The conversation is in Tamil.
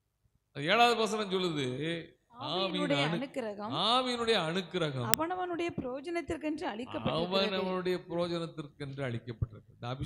ஏழாவது வசனம் சொல்லுது ஆவியினுடைய அணுக்கிரகம் ஆவியினுடைய அணுக்கிரகம் அவனவனுடைய புரோஜனத்திற்கென்று அளிக்கப்பட்டது அவனவனுடைய புரோஜனத்திற்கென்று அளிக்கப்பட்டிருக்கு இந்த